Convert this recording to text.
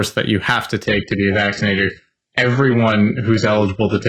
that you have to take to be a vaccinator, everyone who's eligible to take